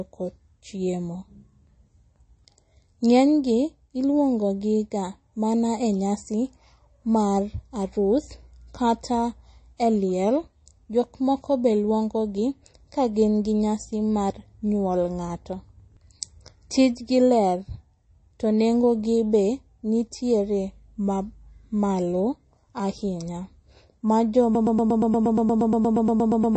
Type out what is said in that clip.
chiemo.Ng'enygi iluongogiga mana enyasi mar arus kata eliel. Jok moko be luongogi ka gin gi nyasi mar nyuol ng'ato. Tijgi ler to nengogi be nitiere mamalo ahinya ma joma pesa